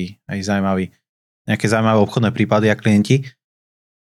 aj zaujímavý, nejaké zaujímavé obchodné prípady a klienti.